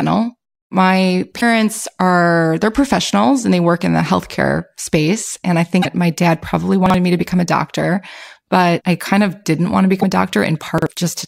My parents are they're professionals and they work in the healthcare space and I think that my dad probably wanted me to become a doctor, but I kind of didn't want to become a doctor in part just